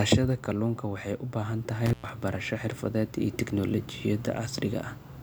Dhaqashada kalluunka waxay u baahan tahay waxbarasho xirfadeed iyo tignoolajiyada casriga ah.